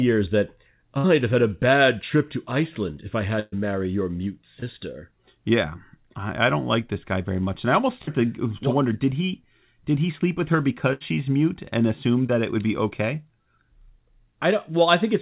sneers that I'd have had a bad trip to Iceland if I had to marry your mute sister. Yeah, I, I don't like this guy very much, and I almost start to, to well, wonder: did he did he sleep with her because she's mute and assume that it would be okay? I don't. Well, I think it's